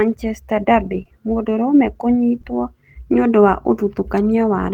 Manchester derby; mũndũrũme kũnyitũo nĩũndũ wa ũthutũkania wa